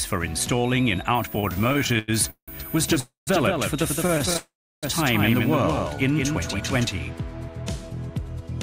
for installing in outboard motors was developed for the first time in the world in 2020.